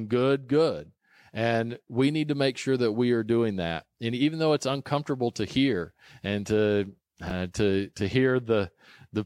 good, good. And we need to make sure that we are doing that. And even though it's uncomfortable to hear and to, uh, to, to hear the, the